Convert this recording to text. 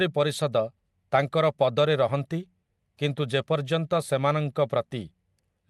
ମନ୍ତ୍ରୀପରିଷଦ ତାଙ୍କର ପଦରେ ରହନ୍ତି କିନ୍ତୁ ଯେପର୍ଯ୍ୟନ୍ତ ସେମାନଙ୍କ ପ୍ରତି